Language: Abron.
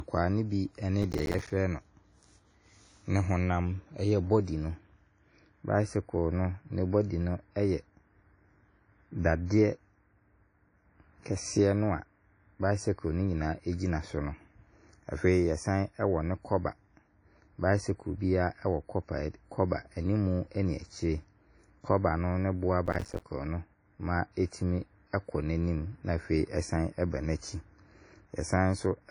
N'akwaa no bi ne deɛ yɛfrɛ no ne honam ɛyɛ body no. Bicycle no ne body no yɛ dadeɛ kɛseɛ no a bicycle no nyinaa gyina so no. Afei yɛsane wɔ ne kɔba. Bicycle biara wɔ kɔba animu ne akyire. Kɔba no ne boa bicycle no ma ɛtumi ɛkɔ n'anim na afei ɛsane ba n'akyi. Yɛsane nso